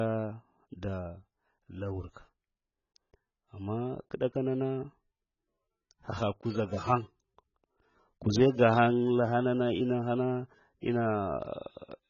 da la wurka, amma k’ ɗaka nana haha kuza ga haŋ, kuze gahaŋ lahana na ina na,